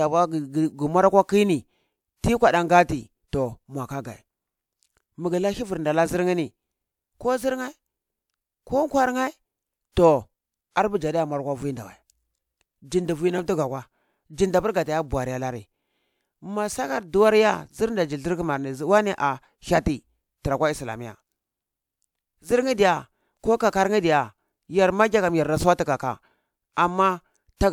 muar kwa ki ni, tiyi kwadan ngati to mua ka gya mugu la hivir nda la zirnye ni ko zir nye ko kwarnye to arpu jada muar kwa vi nda wəi ji ndi vi nam tiga kwa jinda pur gada iya bori ya lari ma sakar duwar iya, zirnda vi ndir kumarni wae ah hyati tira kwa isilamiya, zirnye diya ko kakarnye diya yar magya kam yarda suwati kaka amma taga